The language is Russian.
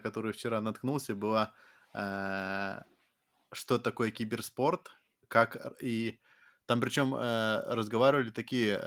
которую вчера наткнулся, была э, что такое киберспорт, как и там причем э, разговаривали такие